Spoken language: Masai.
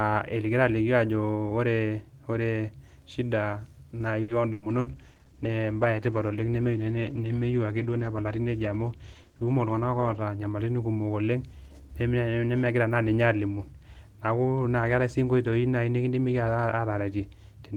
egira aalikio ajo ore ore shida nai oo ndamunot nee embaye e tipat oleng' nemeyiu ne nemeyiu ake duo nepalari neija amu kekumok iltung'anak oata nyamaliritin kumok oleng' pee idol ajo nemigira ninye naa aalimu. Aaku naa keetai sii nkoitoi nai nekindimi iyie ata ataretie,